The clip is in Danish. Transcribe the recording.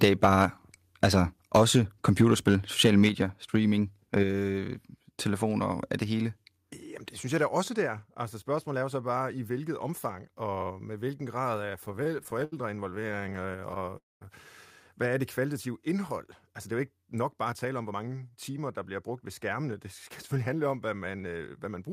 dag bare, altså også computerspil, sociale medier, streaming, øh, telefoner og er det hele? Jamen, det synes jeg da også, der. Altså, spørgsmålet er jo så bare, i hvilket omfang og med hvilken grad af forældreinvolvering øh, og hvad er det kvalitative indhold? Altså, det er jo ikke nok bare at tale om, hvor mange timer, der bliver brugt ved skærmene. Det skal selvfølgelig handle om, hvad man, øh, hvad man bruger